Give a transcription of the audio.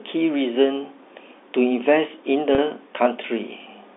key reason to invest in the country